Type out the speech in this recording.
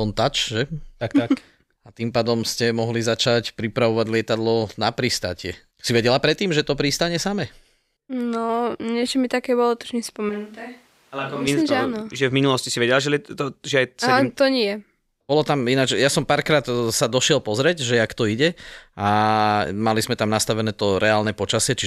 touch, že? Tak, tak tým pádom ste mohli začať pripravovať lietadlo na pristátie. Si vedela predtým, že to pristane same? No, niečo mi také bolo točne spomenuté. Ale ako Myslím, min- že, áno. že v minulosti si vedela, že, to, že aj... 7... Ale to nie. Bolo tam ináč, ja som párkrát e, sa došiel pozrieť, že jak to ide a mali sme tam nastavené to reálne počasie, čiže